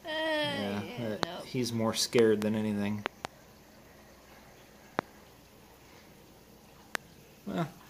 Uh, yeah, yeah nope. he's more scared than anything. Well,